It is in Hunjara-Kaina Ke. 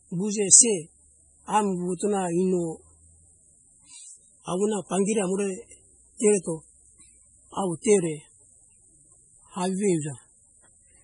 buji ese am vuwuto naino awuna pangiri awune tereto awo tere avei uja